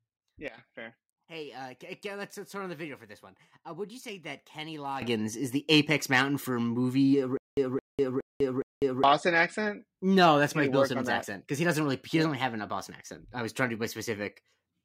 yeah, fair. Hey, uh, let's, let's turn on the video for this one. Uh, would you say that Kenny Loggins is the Apex Mountain for movie uh, Boston accent? No, that's my Bill Simmons accent because he doesn't really he doesn't have a Boston accent. I was trying to be specific.